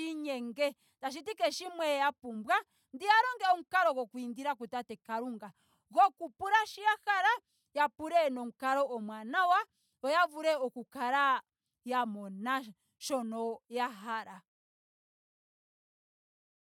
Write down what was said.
nyenge. tashiti kehe shimwe ya pumbwa. ndiya longe omukalo goku indila ku tate kalunga. goku pula shi ya hala. ya pule nomukalo omwaanawa. yo ya kale ya mona shokaya hala